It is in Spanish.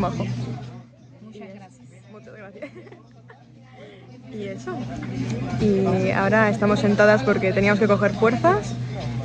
majo. Muchas gracias. muchas gracias. y eso. Y ahora estamos sentadas porque teníamos que coger fuerzas